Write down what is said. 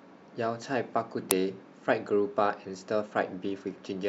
Yao Cai Bak Kut Teh Fried Garoupa and Stir Fried Beef with Ginger